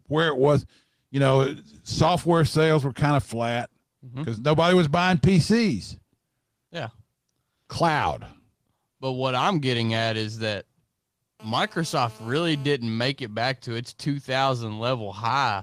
where it was? You know, software sales were kind of flat because mm-hmm. nobody was buying PCs. Yeah, cloud. But what I'm getting at is that Microsoft really didn't make it back to its 2000 level high